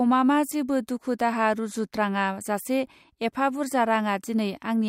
गमामा जेबो दुखु दाहा रूजुत्राङा जासे एफा बुरजा रांङा दिनै आंनि